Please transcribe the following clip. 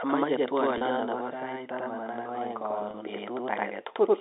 Amache twaliot nebo sait taman ak aeng karon betut aketukul.